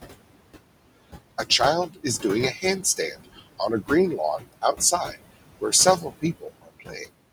A child is doing a handstand on a green lawn outside where several people are playing